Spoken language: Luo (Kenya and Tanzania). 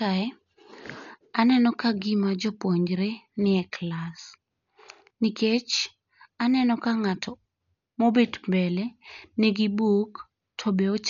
kae, aneno ka gima jopuonjre nie klas nikech aneno ka ng'at mobet mbele nigi buk tobe